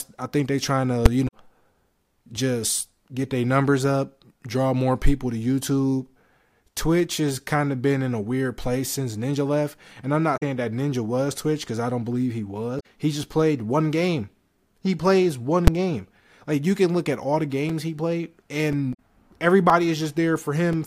I think they trying to you just get their numbers up draw more people to youtube twitch has kind of been in a weird place since ninja left and i'm not saying that ninja was twitch because i don't believe he was he just played one game he plays one game like you can look at all the games he played and Everybody is just there for him